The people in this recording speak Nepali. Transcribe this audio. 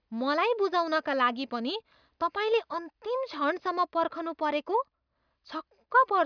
मलाई बुझाउनका लागि पनि तपाईँले अन्तिम क्षणसम्म पर्खनुपरेको? छक्क पर्छु।